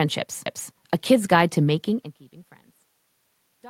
Friendships A Kid's Guide to Making and Keeping Friends.